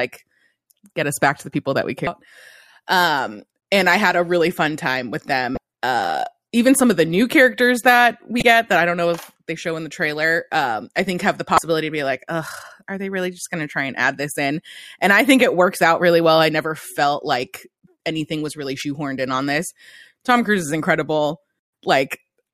like get us back to the people that we care about um and i had a really fun time with them uh even some of the new characters that we get that i don't know if they show in the trailer, um, I think have the possibility to be like, ugh, are they really just going to try and add this in? And I think it works out really well. I never felt like anything was really shoehorned in on this. Tom Cruise is incredible. Like,